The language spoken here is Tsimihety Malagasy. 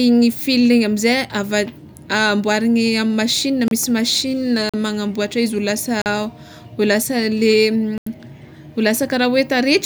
igny fil igny amizay avadik- amboariny amy machine misy machine magnamboatra izy ho lasa ho lasa le ho lasa kara hoe taretry